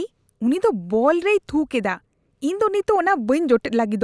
ᱩᱱᱤ ᱫᱚ ᱵᱚᱞ ᱨᱮᱭ ᱛᱷᱩ ᱠᱮᱫᱟ ᱾ ᱤᱧ ᱫᱚ ᱱᱤᱛᱚᱜ ᱚᱱᱟ ᱵᱟᱹᱧ ᱡᱚᱴᱮᱫ ᱞᱟᱹᱜᱤᱫᱚᱜ